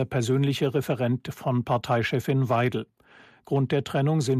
persönliche Referent von Parteichefin Weidel. Grund der Trennung sind